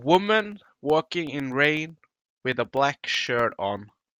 woman walking in rain, with a black shirt on.